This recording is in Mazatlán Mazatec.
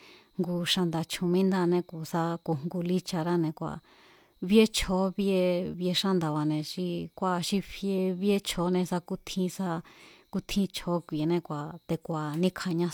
ngu xa̱nda̱ chju̱un míndáane ku̱sá ku̱ ngu lícharáne̱ kua̱, bíe chjo̱ó bie xánda̱ba̱ne̱ xi kua̱ xi fie bíé chjo̱ne sá kútjin sá kútjín chjo̱ó ku̱i̱e̱ené kua̱ te̱ku̱a̱